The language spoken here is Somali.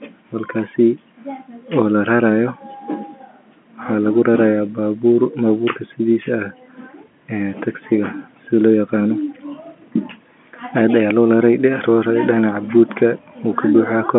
balkaasi oo la rarayo, waxa lugu raraya baabuur, babuur sidiisa ah ee tagsiga si loo yaqano, aad aya loo rare, dinac butka wuu kabuuxa